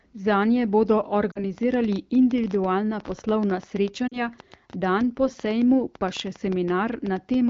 Zanje bodo organizirali individualna poslovna srečanja, dan po sejmu pa še seminar na temo